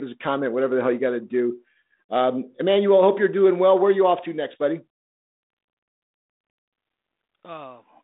us a comment, whatever the hell you got to do. Um, Emmanuel, hope you're doing well. Where are you off to next, buddy? Oh,